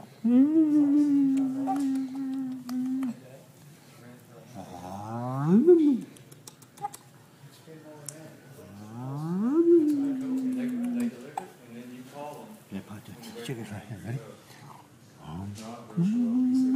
Daripada teacher saya naik